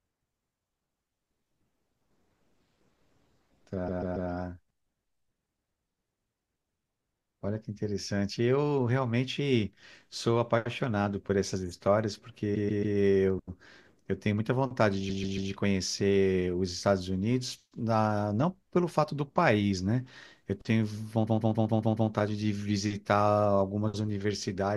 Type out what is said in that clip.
tá. Olha que interessante. Eu realmente sou apaixonado por essas histórias, porque Eu tenho muita vontade de conhecer os Estados Unidos, na- não pelo fato do país, né? Eu tenho vontade de visitar algumas universidades